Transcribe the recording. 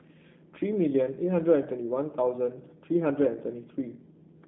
three million eight hundred and twenty One Thousand three hundred and twenty three